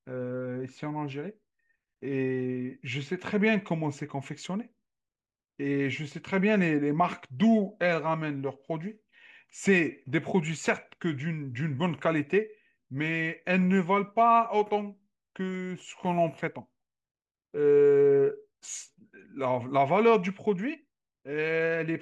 euh, ici en Algérie et je sais très bien comment c'est confectionné et je sais très bien les, les marques d'où elles ramènent leurs produits. C'est des produits certes que d'une d'une bonne qualité, mais elles ne valent pas autant que ce qu'on en prétend euh, la, la valeur du produit, euh, elle est